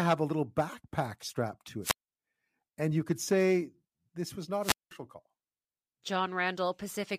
have a little backpack strapped to And you could say this was not social call. John Randall, Pacific